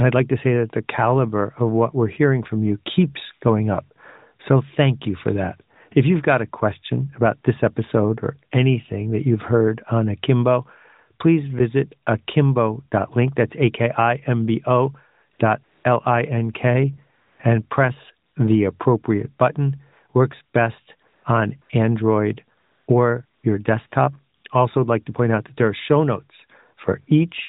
I'd like to say that the caliber of what we're hearing from you keeps going up. So thank you for that. If you've got a question about this episode or anything that you've heard on Akimbo, please visit akimbo.link, that's A K I M B O dot L I N K, and press the appropriate button. Works best on Android or your desktop. Also, would like to point out that there are show notes for each